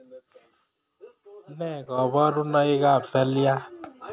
Ne koborunoikab seliat